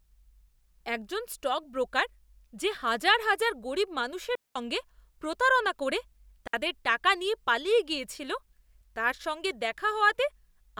একজন স্টকব্রোকার, যে হাজার হাজার গরীব মানুষের সঙ্গে প্রতারণা করে তাদের টাকা নিয়ে পালিয়ে গিয়েছিল, তার সঙ্গে দেখা হওয়াতে